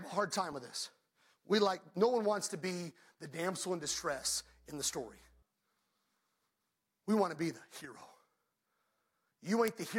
a hard time with this. We like, no one wants to be the damsel in distress in the story. We want to be the hero. You ain't the